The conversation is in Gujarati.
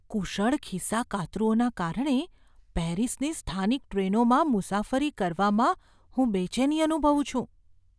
કુશળ ખિસ્સાકાતરુંઓના કારણે પેરિસની સ્થાનિક ટ્રેનોમાં મુસાફરી કરવામાં હું બેચેની અનુભવું છું.